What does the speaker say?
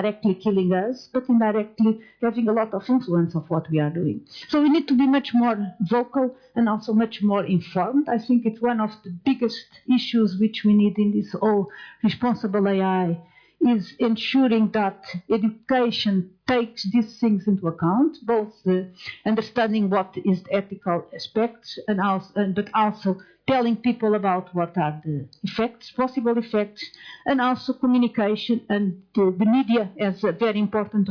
directly killing us, but indirectly having a lot of influence of what we are doing. So we need to be much more vocal and also much more informed. I think it's one of the biggest issues which we need in this whole responsible AI is ensuring that education takes these things into account, both uh, understanding what is the ethical aspects, and also, but also telling people about what are the effects, possible effects, and also communication and the, the, media has a very important